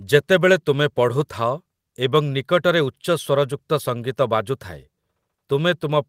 ଯେତେବେଳେ ତୁମେ ପଢୁଥାଅ ଏବଂ ନିକଟରେ ଉଚ୍ଚସ୍ୱରଯୁକ୍ତ ସଂଗୀତ ବାଜୁଥାଏ ତୁମେ ତୁମ